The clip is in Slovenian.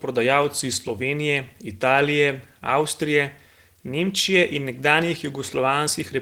prodajalci iz Slovenije, Italije, Avstrije, Nemčije in nekdanjih jugoslovanskih